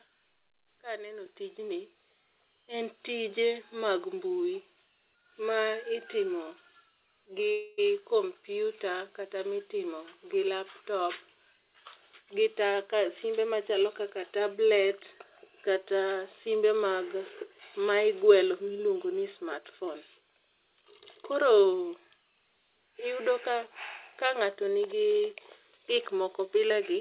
ka neno tijni en tije mag mbui ma itimo gi komputa kata mitimo gi laptop gi taka simbe machalo kaka tablet kata simbe mag ma igwelo miluongo ni smartphone. Koro iyudo ka ka ng'ato nigi gik moko bila gi